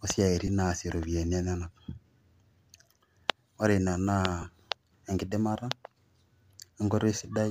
osiaitin naasie ropiyiani enyanak. Ore ina naa enkidimata, enkoitoi sidai